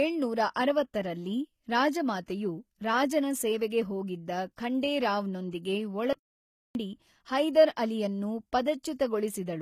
೧೭೬೦ರಲ್ಲಿ, ರಾಜಮಾತೆಯು, ರಾಜನ ಸೇವೆಗೆ ಹೋಗಿದ್ದ ಖಂಡೇ ರಾವ್ ನೊಂದಿಗೆ ಮಾಡಿ ಹೈದರ್ ಅಲಿಯನ್ನು ಪದಚ್ಯುತಗೊಳಿಸಿದಳು.